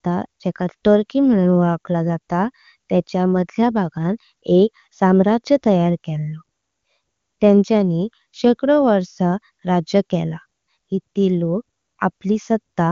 आता तुर्की म्हाणण वळखला जाता त्याच्या मध्यया। भागां एक साम्राज्य तयार केला त्यांच्यानी शेकडो वर्षां। राज्य केला हित्ती लोक आपली सत्ता